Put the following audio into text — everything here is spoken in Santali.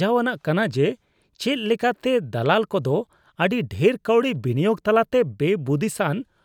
ᱟᱱᱟᱜ ᱠᱟᱱᱟ ᱡᱮ ᱪᱮᱫ ᱞᱮᱠᱟ ᱛᱮ ᱫᱟᱞᱟᱞ ᱠᱚᱫᱚ ᱟᱹᱰᱤ ᱰᱷᱮᱨ ᱠᱟᱹᱣᱰᱤ ᱵᱤᱱᱤᱭᱳᱜ ᱛᱟᱞᱟᱛᱮ ᱵᱮᱼᱵᱩᱫᱤᱥᱟᱱ